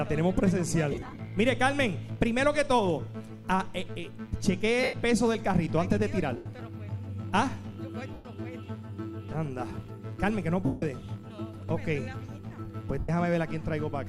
la tenemos presencial. Mire, Carmen, primero que todo, cheque ah, eh, eh, chequee peso del carrito antes de tirarlo. ¿Ah? Anda. Carmen, que no puede. Ok. Pues déjame ver a quién traigo para